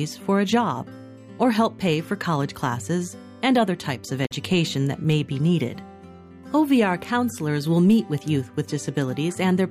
for a job or help pay for college classes and other types of education that may be needed. OVR counselors will meet with youth with disabilities and their